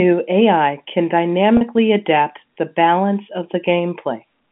new AI can dynamically adapt the balance of the gameplay.